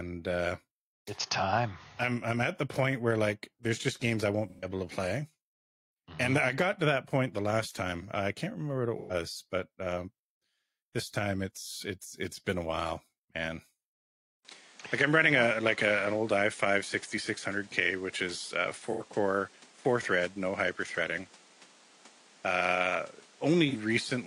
uh it's time. I'm I'm at the point where like there's just games I won't able to play. Mm-hmm. And I got to that point the last time. I can't remember what it was, but um this time it's it's it's been a while Man, like I'm running a like a, an old i5 6600K, which is uh, four core, four thread, no hyperthreading. Uh, only recently,